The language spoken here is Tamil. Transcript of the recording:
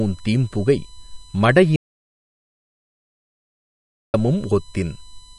தீம்புகை மடையினன் கோட்டமும் ஒத்தின்